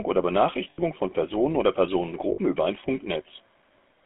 oder Benachrichtigung von Personen oder Personengruppen über ein Funknetz.